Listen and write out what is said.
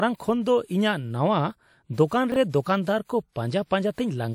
ᱠᱷᱚᱱᱫᱚ ᱤᱧᱟᱹᱜ ᱱᱟᱶᱟ ᱫᱳᱠᱟᱱᱨᱮ ᱫᱳᱠᱟᱱᱫᱟᱨ ᱠᱚ ᱯᱟᱸᱡᱟ ᱯᱟᱸᱡᱟᱛᱮᱧ ᱞᱟᱸᱜᱟ